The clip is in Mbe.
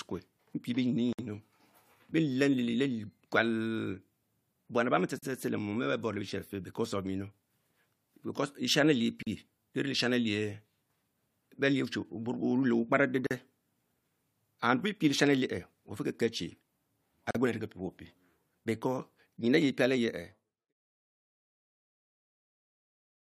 Esukuel, Emilem eyiel elke kuell lonom ebamie tepe len moon eliburne lebioni afer bes because of jins nghans elie pre belaule n Levie Mohani elie oni orice ukpara deden and mpipie leshonn cich, bekechme agbenu ariki piewepie becaus nyin enh vie prale yehe enki pie chie,